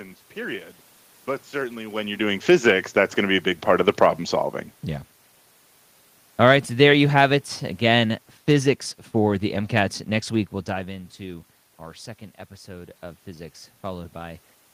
period. But certainly when you're doing physics, that's going to be a big part of the problem solving. Yeah. All right, so there you have it. Again, physics for the MCATs. Next week, we'll dive into our second episode of physics, followed by